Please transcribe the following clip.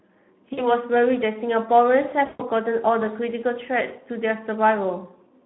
he was worried that Singaporeans have forgotten all the critical threats to their survival